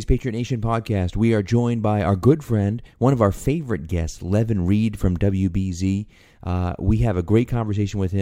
Patriot Nation podcast, we are joined by our good friend, one of our favorite guests, Levan Reid from WBZ. Uh, we have a great conversation with him.